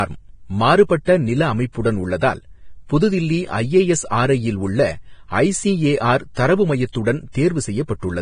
Norm, மாறுபட்ட நில அமைப்புடன் உள்ளதால், புதுதில்லி ஐஏஎஸ்ஆர்ஐ யில் உள்ள ஐசிஏஆர் தரவு மையத்துடன் தேர்வு செய்யப்பட்டுள்ளது.